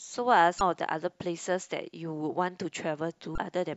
so what are some of the other places that you would want to travel to other than